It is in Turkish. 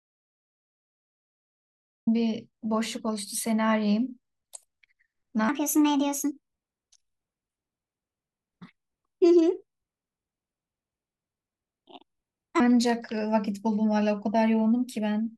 dedim bir boşluk oluştu seni arayayım. Ne yapıyorsun, ne ediyorsun? Hı hı. Ancak e, vakit buldum valla o kadar yoğunum ki ben